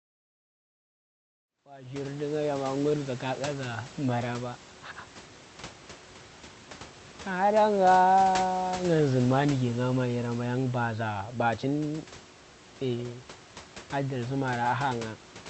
wa zhur ndi nga yama ngur za zaka ƙa za marama aa nga harang gha ngan zun manuke nga ma yir ɓa yang baza ba chin, yang ba za, ba chin address bu mara a hanga